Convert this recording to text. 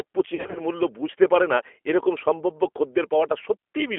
চেয়ারের মূল্য বুঝতে পারে না এরকম সম্ভাব্য খদ্দের পাওয়াটা সত্যি